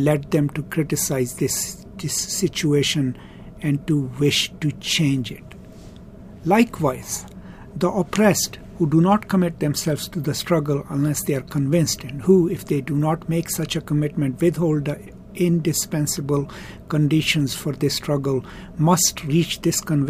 led them to criticize this, this situation and to wish to change it. Likewise, the oppressed who do not commit themselves to the struggle unless they are convinced, and who, if they do not make such a commitment, withhold the indispensable conditions for this struggle, must reach this